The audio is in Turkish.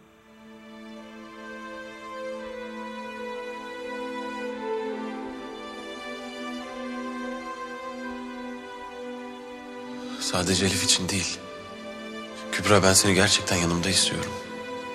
Sadece Elif için değil. Kübra ben seni gerçekten yanımda istiyorum.